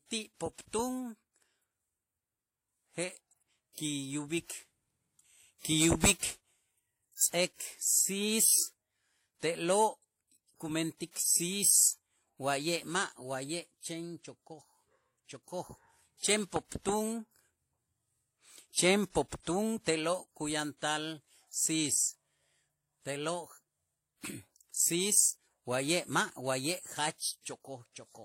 poptun je' kiyub'ik, kiyub'ik tz'eek siis te'lo' kumentik siis wa'ye' ma', wa'ye' chen chokoj chokoj, chen poptun chen poptun te'lo' kuyantal siis te'lo' siis wa'ye' ma' wa'ye' jach chokoj chokoj,